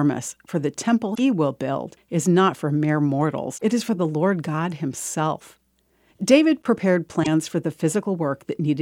for the temple he will build is not for mere mortals, it is for the Lord God Himself. David prepared plans for the physical work that needed